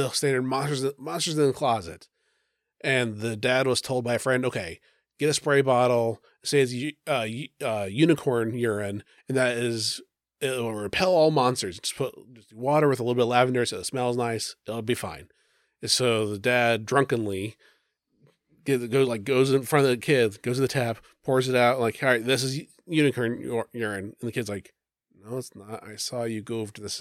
standard monsters monsters in the closet, and the dad was told by a friend, okay, get a spray bottle, say it's uh, uh, unicorn urine, and that is it will repel all monsters. Just put just water with a little bit of lavender so it smells nice. It'll be fine. And so the dad drunkenly get, goes like goes in front of the kid, goes to the tap, pours it out. Like, all right, this is unicorn urine, and the kid's like, no, it's not. I saw you go over to the